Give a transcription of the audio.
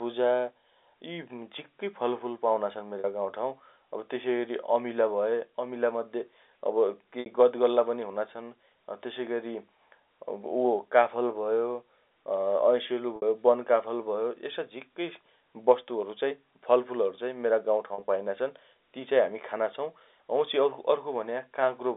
यी झिक्कै फलफूल पाउना छन् मेरा गाउँठाउँ । तेसइअरि अमिला भए, अमिला मध्ये अब केही गदगल्ला पनि हुना छन् । अँ तेसइअरि अँ अब ओ काफल भयो। अँ ऐसेलु भयो, बन काफल भयो । यसा झिक्कै वस्तुहरु चाइ फलफूहरु चाइ मेरा गाउँठाउँ पाइना छन् । ती चाइ हामी खाना र्छौँ । वाउँछि अर्क अर्को भन्या काँक्रो